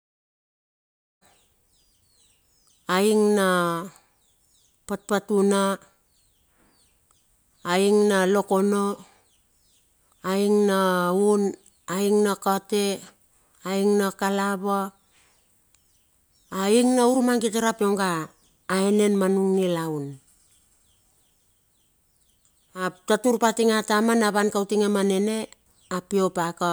atinge ma manalar, aing na patpatuna, aing na lokono, aing na hun, aing na kate, aing na kalava, aing na urmangit rap ionga aen en manung nilaun. Atatur pa tinge ma taman, a wan ka utinge ma nene a pio paka,